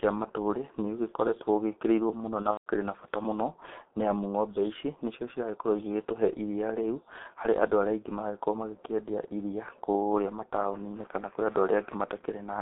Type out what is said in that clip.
cia matũrĩ. Nĩ ũgĩkoretwo ũgĩkĩrĩirwo mũno na ũkĩrĩ na bata mũno, nĩ amu ng'ombe ici nĩcio ciragĩkorwo igĩtũhe iria rĩu harĩ andũ aingĩ maragĩkorwo makĩendia iria kũrĩa mataũni-inĩ kana kũrĩa andũ arĩ angi matakĩrĩ na